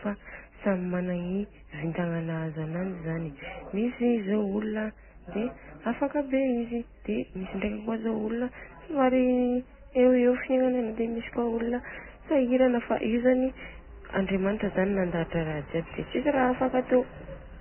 fa samy managna i vatagna nahazo ananjy zany. Mizy zô olona de afaka be izy, de misy ndreka kôa zô olona somary hoe fiegnana de misy kôa olona sahirana fa Io zany Andrimanitra zany mandahatra ra jiaby de tsisy ra afaka atô.